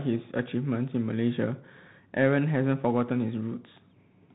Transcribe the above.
his achievements in Malaysia Aaron hasn't forgotten his roots